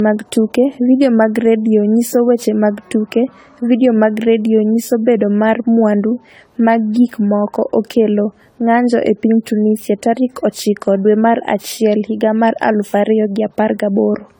mag tuke Vidio mag redio nyiso weche mag tuke Vidio mag redio nyiso Bedo mar mwandu mag gikmoko okelo ng'anjo e piny Tunisia tarik 9 dwe mar achiel higa mar 2018